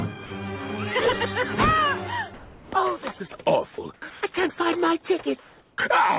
oh, this is awful. I can't find my ticket. Ah!